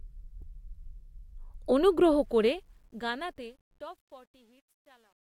অনুগ্রহ করে গানাতে টপ ফর্টি হিটস্ চালাও৷